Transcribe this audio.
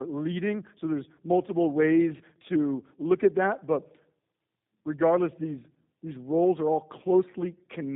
leading. So there's multiple ways to look at that. But regardless, these these roles are all closely